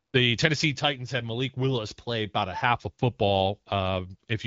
The Tennessee Titans had Malik Willis play about a half of football, uh, if